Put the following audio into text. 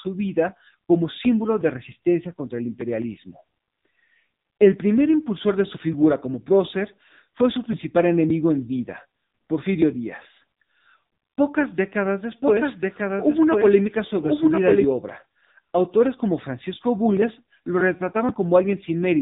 su vida como símbolo de resistencia contra el imperialismo. El primer impulsor de su figura como prócer fue su principal enemigo en vida, Porfirio Díaz. Pocas décadas después, Hubo una polémica sobre su vida y obra. Autores como Francisco Bulles lo retrataban como alguien sin